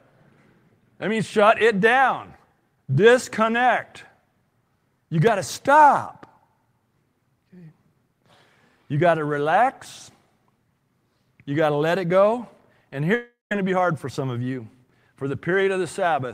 That means shut it down, disconnect. You got to stop. You got to relax. You got to let it go. And here's going to be hard for some of you for the period of the Sabbath,